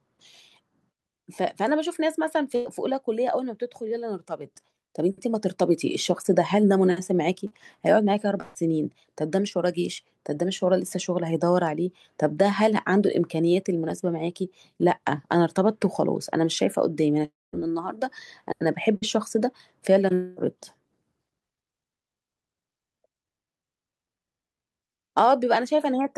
ف... فانا بشوف ناس مثلا في في اولى كليه اول ما بتدخل يلا نرتبط طب انت ما ترتبطي الشخص ده هل ده مناسب معاكي هيقعد معاكي اربع سنين طب ده مش وراه جيش طب ده مش وراه لسه شغل هيدور عليه طب ده هل عنده الامكانيات المناسبه معاكي لا انا ارتبطت وخلاص انا مش شايفه قدامي انا ان النهارده انا بحب الشخص ده فيلا نرتبط اه بيبقى انا شايفه ان هي